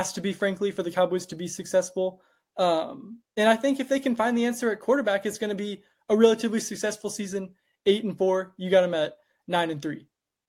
to be, frankly, for the Cowboys to be successful. Um, and I think if they can find the answer at quarterback, it's going to be a relatively successful season. Eight and four, you got them at nine and three.